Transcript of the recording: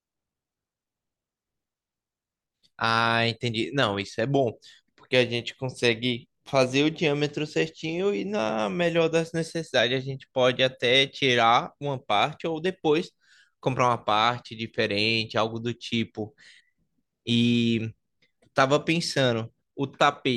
Ah, entendi. Não, isso é bom, porque a gente consegue fazer o diâmetro certinho e, na melhor das necessidades, a gente pode até tirar uma parte ou depois comprar uma parte diferente, algo do tipo. E tava pensando, o tapete